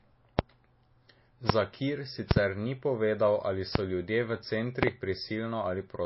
Zakir sicer ni povedal, ali so ljudje v centrih prisilno ali